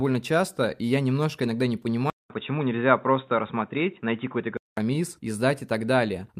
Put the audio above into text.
довольно часто, и я немножко иногда не понимаю, почему нельзя просто рассмотреть, найти какой-то компромисс, издать и так далее.